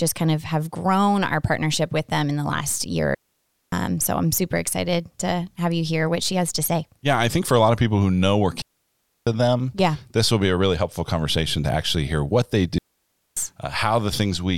just kind of have grown our partnership with them in the last year or Um, so I'm super excited to have you hear what she has to say. Yeah, I think for a lot of people who know we're to them, yeah, this will be a really helpful conversation to actually hear what they do, yes, uh, how the things we